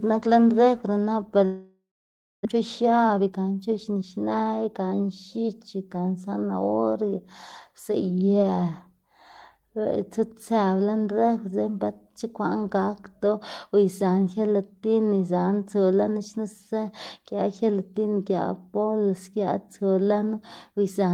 c̲h̲iꞌk nak lën refri nap bela pchoꞌx x̱ab, ikaná pchoꞌx nixnë, ikaná x̱ich, ikaná zanahoria, psaꞌ yë tsutsëw lën refri dzekna bëtc̲h̲e kwaꞌn gakdu o izaná gelatina izaná tsu lënu xnese giaꞌ gelatina giaꞌ bolis giaꞌ tsu lënu o izaná